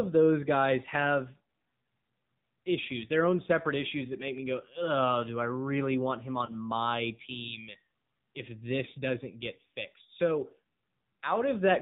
of those guys have issues, their own separate issues that make me go, oh, do I really want him on my team if this doesn't get fixed? So out of that